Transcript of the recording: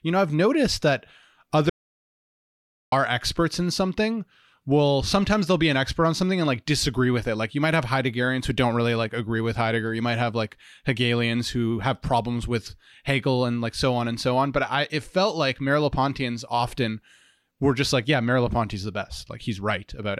you know, I've noticed that other are experts in something will sometimes they'll be an expert on something and like disagree with it. Like you might have Heideggerians who don't really like agree with Heidegger. You might have like Hegelians who have problems with Hegel and like so on and so on. But I it felt like Merleau-Pontians often were just like, yeah, Merleau-Ponty's the best. Like he's right about